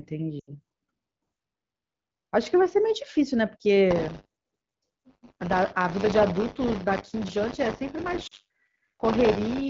entendi. Acho que vai ser meio difícil, né? Porque A, da- a vida de adulto daqui em diante é sempre mais correria,